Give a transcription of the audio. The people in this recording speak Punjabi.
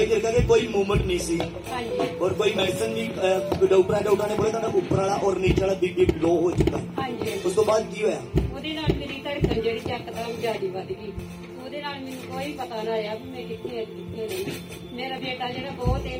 ਦੇ ਕੇ ਕੋਈ ਮੂਵਮੈਂਟ ਨਹੀਂ ਸੀ ਹਾਂਜੀ ਔਰ ਕੋਈ ਮੈਡੀਸਨ ਵੀ ਡਾਕਟਰਾਂ ਡਾਕਟਰਾਂ ਨੇ ਬੋਲੇ ਤੁਹਾਡਾ ਉੱਪਰ ਵਾਲਾ ਔਰ ਨੀਚੇ ਵਾਲਾ ਬੀਪੀ ਲੋ ਹੋ ਚੁੱਕਾ ਹਾਂਜੀ ਉਸ ਤੋਂ ਬਾਅਦ ਕੀ ਹੋਇਆ ਉਹਦੇ ਨਾਲ ਮੇਰੀ ਧੜਕਣ ਜਿਹੜੀ ਚੱਕਦਮ ਜਿਆਦੀ ਵੱਧ ਗਈ ਉਹਦੇ ਨਾਲ ਮੈਨੂੰ ਕੋਈ ਪਤਾ ਨਾ ਆਇਆ ਵੀ ਮੈਂ ਕਿੱਥੇ ਆ ਕਿੱਥੇ ਨਹੀਂ ਮੇਰਾ ਬੇਟਾ ਜਿਹੜਾ ਬਹੁਤ ਇਹਨੇ